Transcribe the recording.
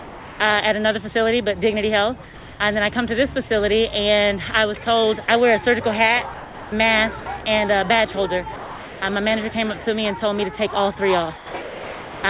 at another facility, but Dignity Health. And uh, then I come to this facility and I was told I wear a surgical hat, mask, and a badge holder. Uh, my manager came up to me and told me to take all three off um,